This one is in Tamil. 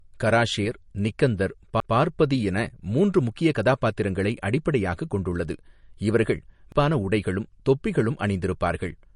கராஷேர், நிக்கந்தர், பார்பதி என மூன்று முக்கிய கதாபாத்திரங்களை அடிப்படையாகக் கொண்டுள்ளது, இவர்கள் மினுமினுப்பான உடைகளும் தொப்பிகளும் அணிந்திருப்பார்கள்.